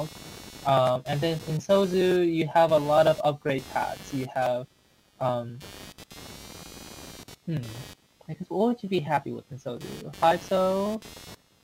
Um, and then in Sozu, you have a lot of upgrade paths. You have, um, hmm, because what would you be happy with in Sozu? Five so,